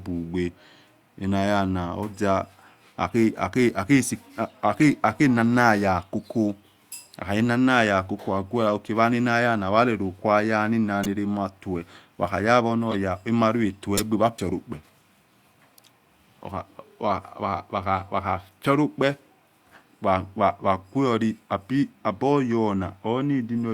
obugbe anayana odia heahe hahe nayana koko nahahe nanaya koko halugwo anayana ware lokhuo araruna na rema tuel waha yawo emoya emalo ke tuel gbe wafiolokpe waha waha fiolokpe wawa gwioli oboyona o needi